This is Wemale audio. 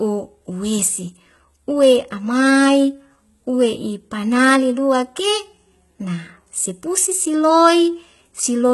uwese uwe amai uwe'i panali luwe ke na sepusi siloi siloi